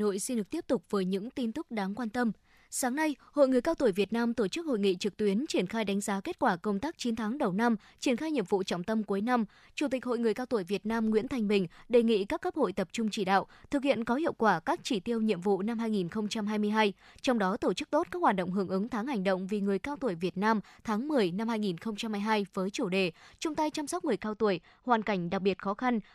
Nội xin được tiếp tục với những tin tức đáng quan tâm. Sáng nay, Hội người cao tuổi Việt Nam tổ chức hội nghị trực tuyến triển khai đánh giá kết quả công tác 9 tháng đầu năm, triển khai nhiệm vụ trọng tâm cuối năm. Chủ tịch Hội người cao tuổi Việt Nam Nguyễn Thành Bình đề nghị các cấp hội tập trung chỉ đạo, thực hiện có hiệu quả các chỉ tiêu nhiệm vụ năm 2022, trong đó tổ chức tốt các hoạt động hưởng ứng tháng hành động vì người cao tuổi Việt Nam tháng 10 năm 2022 với chủ đề Chung tay chăm sóc người cao tuổi, hoàn cảnh đặc biệt khó khăn.